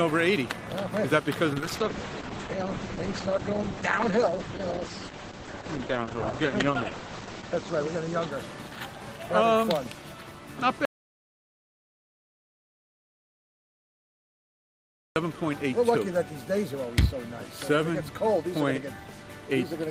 over 80. Oh, Is that because of this stuff? Yeah, things start going downhill. You know, it's... I am downhill. We're getting younger. That's right. We're getting younger. We're um, fun. Not bad. 7.82. We're lucky that these days are always so nice. Seven. It's cold. These are, get, these are gonna